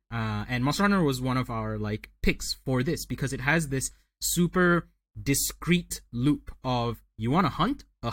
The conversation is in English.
Uh, and Monster Hunter was one of our like picks for this because it has this super discrete loop of you want to hunt. A